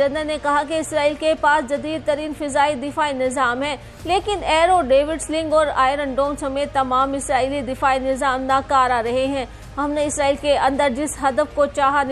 general ने कहा कि इसराइल के पास जदीद तरीन फ़िज़ाई दिफाई निज़ाम है लेकिन एरो डेविड स्लिंग और आयरन डोम समेत तमाम इसराइली दिफाई निज़ाम नाकारा रहे हैं हमने इसराइल के अंदर जिस हदफ को चाह